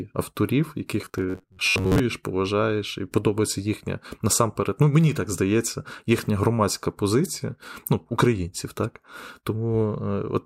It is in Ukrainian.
авторів, яких ти шануєш, поважаєш, і подобається їхня насамперед. Ну, мені так здається, їхня громадська позиція, ну, українців, так? Тому е, от